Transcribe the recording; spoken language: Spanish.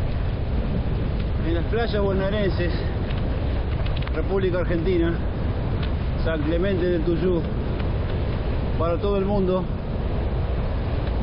en las playas bonaerenses República Argentina San Clemente del Tuyú para todo el mundo